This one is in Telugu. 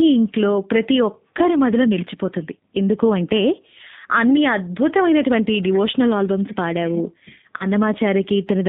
ఇంట్లో ప్రతి ఒక్క ఒక్కరి మదిలో నిలిచిపోతుంది ఎందుకు అంటే అన్ని అద్భుతమైనటువంటి డివోషనల్ ఆల్బమ్స్ పాడావు అన్నమాచార్య కీర్తన